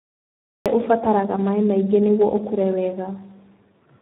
ũbataraga maĩ maingĩ nĩguo ũkũre wega.